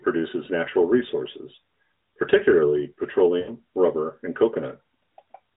produces natural resources, particularly petroleum, rubber, and coconut.